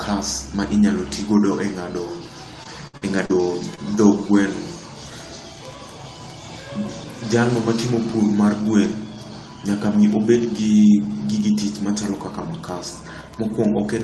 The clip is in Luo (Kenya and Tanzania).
makas ma inyalo tigodo e ng'ado, e ng'ado dho gweno. Jalno matimo pur mar gweno nyaka mi obed gi gige tich machalo kaka makas. Mokuongo, ok en